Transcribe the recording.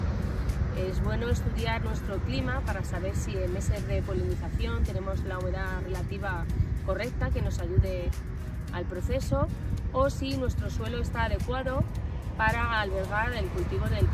idóneo. Es bueno estudiar nuestro clima para saber si en meses de polinización tenemos la humedad relativa correcta que nos ayude al proceso o si nuestro suelo está adecuado para albergar el cultivo del